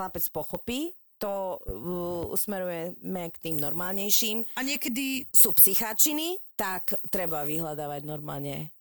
chlapec pochopí, to uh, usmerujeme smerujeme k tým normálnejším. A niekedy sú psycháčiny, tak treba vyhľadávať normálne